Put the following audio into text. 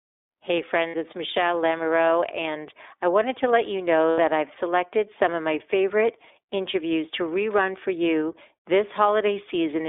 Hey, friends, it's Michelle Lamoureux, and I wanted to let you know that I've selected some of my favorite interviews to rerun for you this holiday season